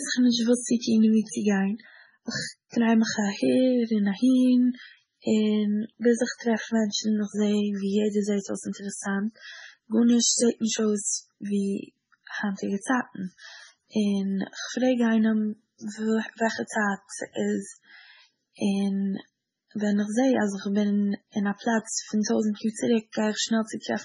איך נישט וואס צו טון און וואו צו גיין, איך דריי מיך אהער און אהין און ביז איך טרעף מענטשן, איך זע וואו יעדער זעט אויס אינטערעסאנט, גארנישט זעט נישט אויס וואו היינטיגע צייטן. און איך פרעג איינעם וו- וועלכע צייט ס׳איז, און ווען איך זע אז איך בין אין א פלאץ פון טויזנט יאר צוריק גיי איך שנעל צו טרעפן